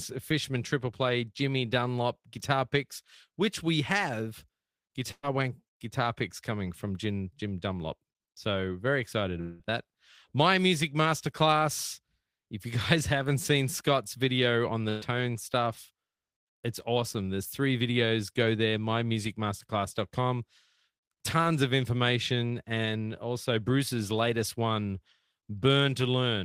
Fishman Triple Play, Jimmy Dunlop Guitar Picks, which we have Guitar Wank Guitar Picks coming from Jim, Jim Dunlop. So, very excited that. My Music Masterclass. If you guys haven't seen Scott's video on the tone stuff, it's awesome. There's three videos. Go there, mymusicmasterclass.com. Tons of information. And also Bruce's latest one, Burn to Learn,